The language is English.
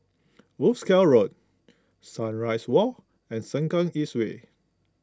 Wolskel Road Sunrise Walk and Sengkang East Way